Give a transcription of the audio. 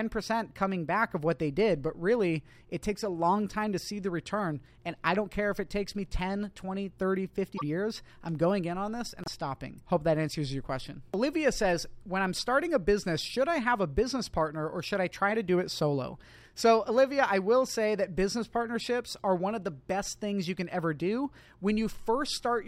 10% coming back of what they did, but really it takes a long time to see the return. And I don't care if it takes me 10, 20, 30, 50, years. I'm going in on this and stopping. Hope that answers your question. Olivia says, When I'm starting a business, should I have a business partner or should I try to do it solo? So, Olivia, I will say that business partnerships are one of the best things you can ever do. When you first start